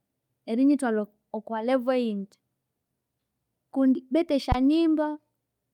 erinyithwalha okwa level eyindi. Kundi bethu esyanimba